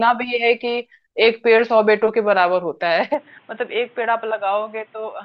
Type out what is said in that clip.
भी है कि एक पेड़ सौ बेटों के बराबर होता है मतलब एक पेड़ आप लगाओगे तो